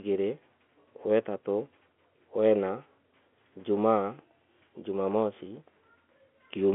waigiiri. waitatu. wainne. weina. jumaa. jumamosi. kiumia.